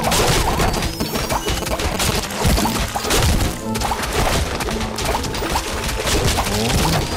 Oh.